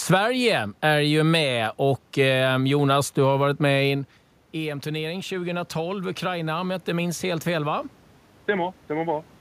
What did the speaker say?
Sverige är ju med och eh, Jonas, du har varit med i en EM-turnering 2012, Ukraina om jag inte minns helt fel va? Det Stämmer, stämmer bra